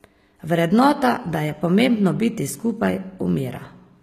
Vrednota, da je pomembno biti skupaj, umira.